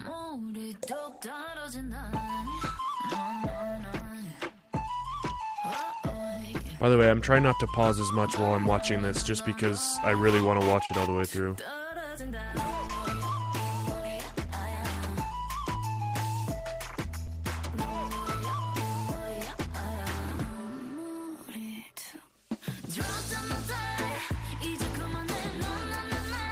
By the way, I'm trying not to pause as much while I'm watching this, just because I really want to watch it all the way through.